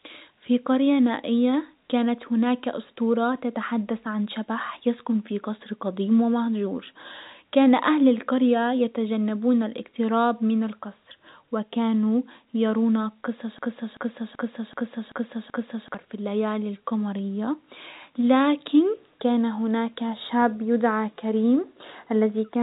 في قرية نائية كانت هناك اسطورة تتحدس عن شبح يسكن في قصر قديم ومهجور. كان اهل القرية يتجنبون الاقتراب من القصر، وكانوا يرون قصصا في الليالي القمرية، لكن كان هناك شاب يدعى كريم الزي كان